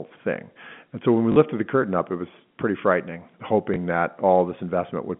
thing. And so when we lifted the curtain up, it was pretty frightening, hoping that all this investment would